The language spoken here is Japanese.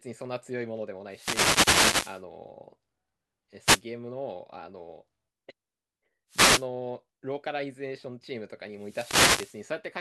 にそんな強いものでもないし、あの、え、そう、ゲームの、あの、ゲームのローカライゼーションチームとかにもいたし、別にそうやってか